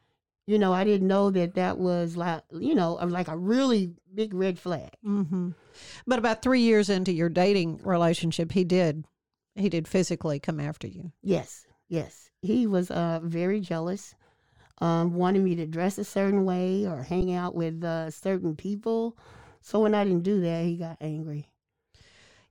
you know, I didn't know that that was like, you know, like a really big red flag. Mm-hmm. But about three years into your dating relationship, he did, he did physically come after you. Yes, yes. He was uh, very jealous, um, wanted me to dress a certain way or hang out with uh, certain people. So when I didn't do that, he got angry.